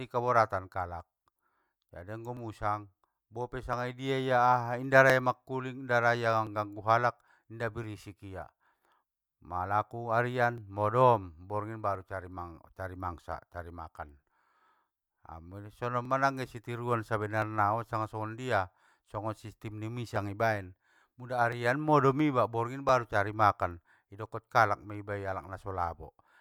kaboratan kalak. Jadi anggo musang, bope sanga ijia ia aha, inda raia makkuling inda raia mangganggu halak, inda brisik ia, malaku arian modom! Borngin baru cari mang- cari mangsa cari makan, a mule songonma nggana setiruon sabenarna on sanga songondia, songon sistim ni misang i baen, muda arian modom iba! Borngin baru cari makan, idokon kalak mei iba alak nasolabo,